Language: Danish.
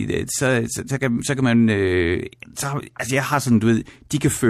øh, så, så, så, kan, så kan man... Øh, så, altså, jeg har sådan, du ved, de kan føre